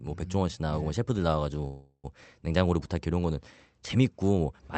뭐 음. 백종원 씨 나오고 네. 뭐 셰프들 나와가지고 냉장고를 부탁해 이런 거는 재밌고 뭐